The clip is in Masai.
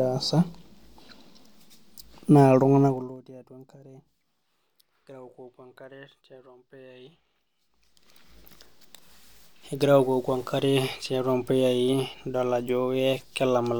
aasa, naa iltung'anak kulo otii atua enkare, egira aokuoku enkare tiatua mpuyai, egira aokuoku enkare tiatua mpuyai idol ajo kelamlama